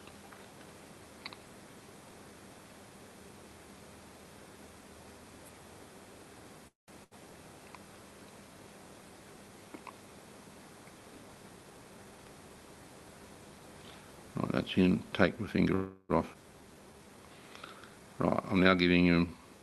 that's in, take my finger off. Right, I'm now giving him